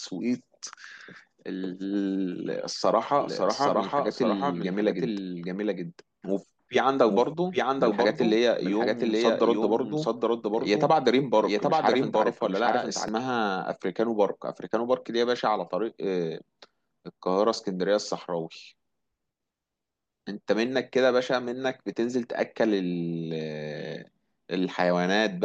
سويت ال- الصراحة صراحة من الحاجات الجميلة جدا وفي عندك برضو من الحاجات اللي هي يوم صد رد برضو هي تبع دريم بارك مش عارف انت عارفها ولا لا اسمها افريكانو بارك افريكانو بارك دي يا باشا على طريق آه، القاهرة اسكندرية الصحراوي انت منك كده يا باشا منك بتنزل تأكل ال- الحيوانات